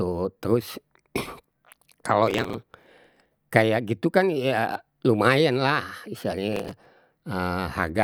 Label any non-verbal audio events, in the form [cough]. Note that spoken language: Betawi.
gitu, terus [noise] kalo yang kayak gitu kan ya lumayan lah, istilahnye [hesitation]